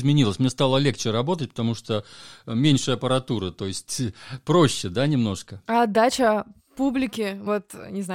изменилось. Мне стало легче работать, потому что меньше аппаратуры, то есть э, проще, да, немножко. А дача публики, вот, не знаю,